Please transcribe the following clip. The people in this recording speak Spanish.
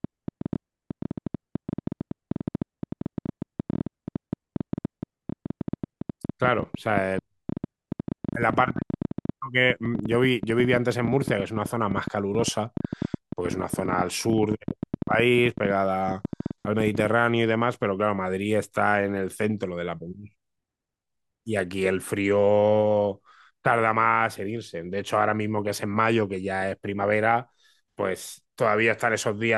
Claro, o sea, en la parte que mm, yo vi, yo vivía antes en Murcia, que es una zona más calurosa, porque es una zona al sur del país, pegada al Mediterráneo y demás, pero claro, Madrid está en el centro de la península y aquí el frío tarda más en irse. De hecho, ahora mismo que es en mayo, que ya es primavera, pues todavía están esos días